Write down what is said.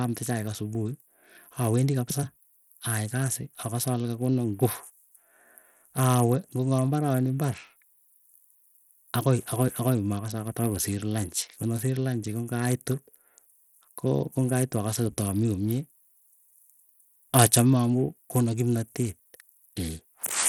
gaamde chaig asubuhi awendi kabsa. aay gasi agase gole gagono nguvu awee go ngowe mbar awendi mbar agoymokose agot ago gosir lanchi. go ngosir lanchi go ngaitu go agase gotamii gomyei achame amuu gona gimnatet eeh.